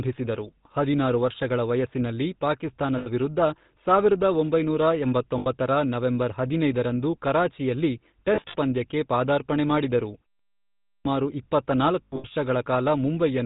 ಪ್ರಾರಂಭಿಸಿದರು, ಹದಿನಾರು ವರ್ಷಗಳ ವಯಸ್ಸಿನಲ್ಲಿ ಪಾಕಿಸ್ತಾನದ ವಿರುದ್ಧ ಸಾವಿರದ ಒಂಬೈನೂರ ಎಂಬತ್ತೊಂಬತ್ತರ ನವೆಂಬರ್ ಹದಿನೈದು ರಂದು ಕರಾಚಿಯಲ್ಲಿ ಟೆಸ್ಟ್ ಪಂದ್ಯಕ್ಕೆ ಪಾದಾರ್ಪಣೆ ಮಾಡಿದರು, ಸುಮಾರು ಇಪ್ಪತ್ತನಾಲ್ಕು ವರ್ಷಗಳ ಕಾಲ ಮುಂಬೈಯನ್ನು